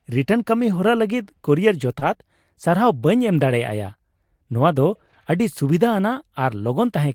return ᱠᱟᱹᱢᱤ ᱦᱚᱨᱟ ᱞᱟᱹᱜᱤᱫ ᱠᱩᱨᱤᱭᱟᱨ ᱡᱚᱛᱷᱟᱛ ᱥᱟᱨᱦᱟᱣ ᱵᱟᱹᱧ ᱮᱢ ᱫᱟᱲᱮ ᱟᱭᱟ ; ᱱᱚᱶᱟ ᱫᱚ ᱟᱹᱰᱤ ᱥᱩᱵᱤᱫᱷᱟ ᱟᱱᱟᱜ ᱟᱨ ᱞᱚᱜᱚᱱ ᱛᱟᱦᱮᱸᱠᱟᱱᱟ